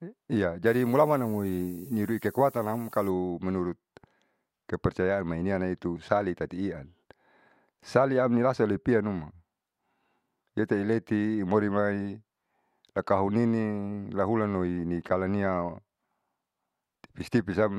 iya jadi mulamanaoi nirui kekuatanam kalu menurut kepercayaan manianeitu salih tati ian. Salih am nirasa olipianuma letahileiti morimai akahunining lahulanloi kalaniau tipis tipis am